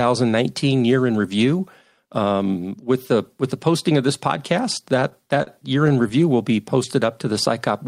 2019 Year in Review. Um, with the with the posting of this podcast, that that year in review will be posted up to the SICOP